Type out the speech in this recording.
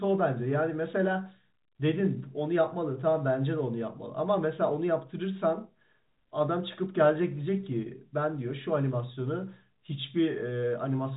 o bence. Yani mesela dedin onu yapmalı tamam bence de onu yapmalı ama mesela onu yaptırırsan adam çıkıp gelecek diyecek ki ben diyor şu animasyonu hiçbir e, animasyoncuya